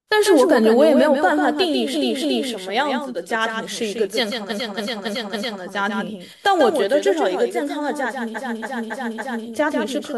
但是我感觉我也没有办法定义什么样子的家庭是一个健康的家庭，但我觉得至少一个健康的家庭，家庭是可